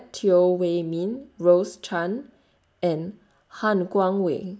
Teo Wei Min Rose Chan and Han Guangwei